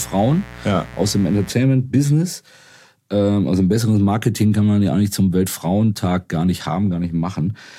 Frauen ja. aus dem Entertainment-Business. Ähm, also ein besseres Marketing kann man ja eigentlich zum Weltfrauentag gar nicht haben, gar nicht machen.